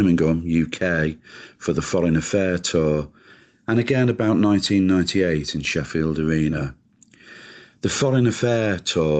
Birmingham, UK, for the Foreign Affair Tour, and again about 1998 in Sheffield Arena. The Foreign Affair tour